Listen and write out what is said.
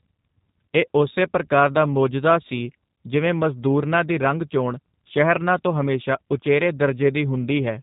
ਇਹ ਉਸੇ ਪ੍ਰਕਾਰ ਦਾ ਮੋਜਜ਼ਾ ਸੀ, ਜਿਵੇਂ ਮਜ਼ਦੂਰਨਾਂ ਦੀ ਰੰਗ-ਚੋਣ ਸ਼ਹਿਰਨਾਂ ਤੋਂ ਹਮੇਸ਼ਾਂ ਉਚੇਰੇ ਦਰਜੇ ਦੀ ਹੁੰਦੀ ਹੈ.